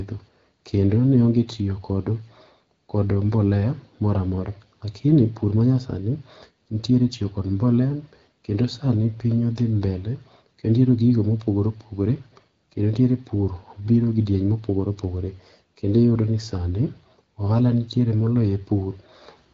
Kendo ne onge tiyo kod mboleya moro amora. Lakini pur ma nyasani nitiere tiyo kod mbolea kendo sani piny odhi mbele kendo iyudo gigo mo opogore opogore kendo nitiere pur biro kidieny mopogore opogore. Kendo iyudo ni sani, ohala nitiere moloyo e pur